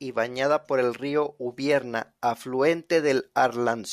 y bañada por el río Ubierna, afluente del Arlanzón.